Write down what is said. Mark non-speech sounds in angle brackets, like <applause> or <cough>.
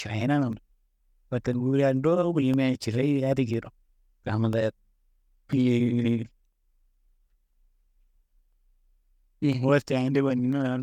cirayina nangando. Wote nguri adi nduwu gullimia cirayiye adi geyiro. <unintelligible> Wote awonde mananena daan